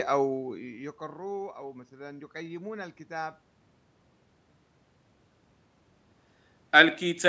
أو يقروه أو مثلا يقيمون الكتاب